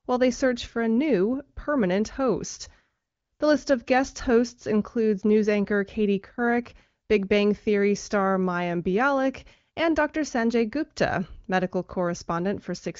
while they search for a new, permanent host. The list of guest hosts includes news anchor Katie Couric, Big Bang Theory star Mayim Bialik, and Dr. Sanjay Gupta, medical correspondent for 60